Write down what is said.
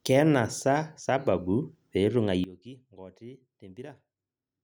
Kena sa sababu peetung'ayioki Ngoti tempira